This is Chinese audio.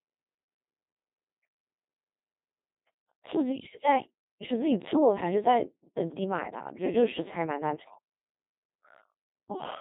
素鸡是在是自己做的还是在本地买的啊？觉得这个食材蛮难炒。哇，